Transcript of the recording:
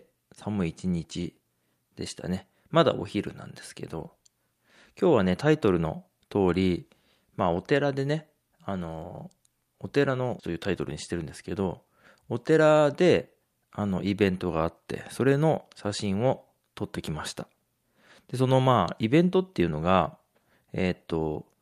寒い一日でしたね。まだお昼なんですけど、今日はね、タイトルの通り、まあお寺でね、あの、お寺のというタイトルにしてるんですけど、お寺であのイベントがあって、それの写真を撮ってきました。で、そのまあイベントっていうのが、えー、っと、